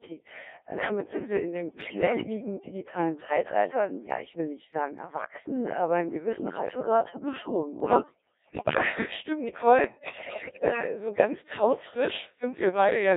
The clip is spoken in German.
Äh, damit sind wir in dem schnelllebigen digitalen Zeitalter, ja, ich will nicht sagen erwachsen, aber einen gewissen Reifegrad haben wir schon, oder? Ja, stimmt, Nicole. Äh, so ganz taufrisch sind wir beide ja